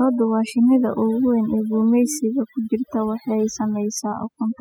waa shinnida ugu wayn ee gumaysiga ku jirta oo waxay samaysaa ukunta.